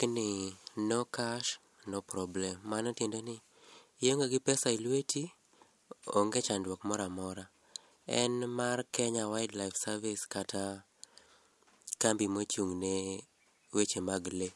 no cash, no problem. Mano tiende ni ionge gi pesa e lweti, onge chandruok moramora. En mar Kenya Wildlife Service kata kambi ma ochung' ne le.